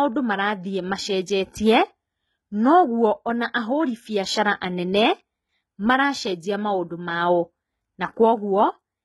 maũndũ marathiĩ macenjetie, noguo ona ahũri biacara anene maracenjia maũndũ maao, na kwa ũguo,